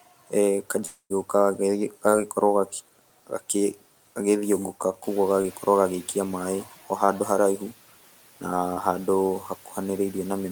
kanjeti kau gagĩkorwo gagĩthiũngũka koguo gagĩkorwo gagĩikia maĩ o handũ haraihu, handũ hakuhanĩrĩirie na